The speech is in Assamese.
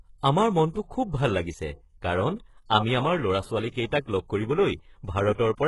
আমাৰ মনটো খুব ভাল লাগিছে কাৰণ আমি আমাৰ ল’ৰা-ছোৱালীকেইটাক লগ কৰিবলৈ ভাৰতৰ